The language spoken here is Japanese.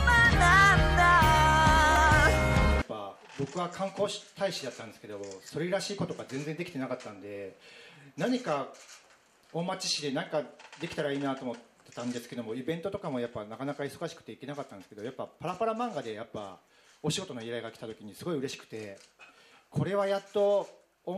まなんだやっぱ僕は観光大使だったんですけどそれらしいことが全然できてなかったんで何か大町市で何かできたらいいなと思ってたんですけどもイベントとかもやっぱなかなか忙しくて行けなかったんですけどやっぱパラパラ漫画でやっぱお仕事の依頼が来た時にすごい嬉しくてこれはやっと大